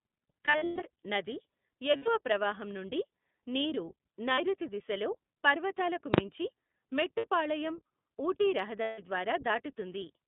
కల్లార్ నది ఎగువ ప్రవాహం నుండి నీరు నైరుతి దిశలో పర్వతాలకు మించి మెట్టుపాళయం ఊటీ రహదారి ద్వారా దాటుతుంది.